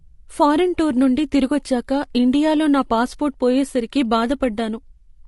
Foreign tour నుండి తిరిగొచ్చాక ఇండియాలో నా పాస్పోర్ట్ పోయేసరికి బాధపడ్డాను.